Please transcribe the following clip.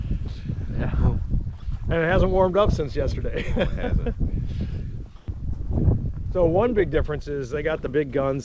Yeah. And it hasn't warmed up since yesterday. hasn't. So one big difference is they got the big guns